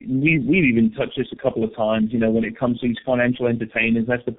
we we've even touched this a couple of times. You know, when it comes to these financial entertainers, that's the